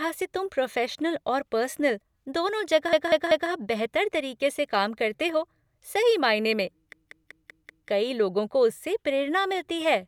से तुम प्रोफेशनल और पर्सनल, दोनों जगह बेहतर तरीके से काम करते हो, सही मायने में कई लोगों को उससे प्रेरणा मिलती है।